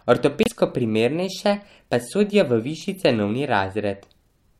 Ortopedsko primernejše pa sodijo v višji cenovni razred.